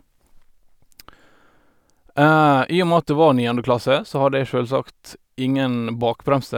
I og med at det var niendeklasse, så hadde jeg sjølsagt ingen bakbremse,